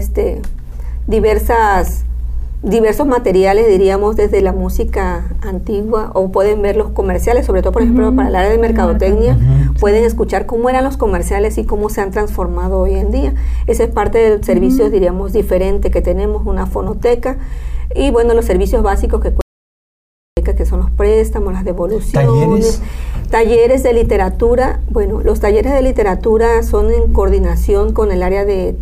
este diversas diversos materiales, diríamos, desde la música antigua, o pueden ver los comerciales, sobre todo, por ejemplo, para el área de mercadotecnia, pueden escuchar cómo eran los comerciales y cómo se han transformado hoy en día. Ese es parte del servicio, diríamos, diferente que tenemos, una fonoteca. Y bueno, los servicios básicos que cuenta biblioteca, que son los préstamos, las devoluciones, talleres de literatura. Bueno, los talleres de literatura son en coordinación con el área de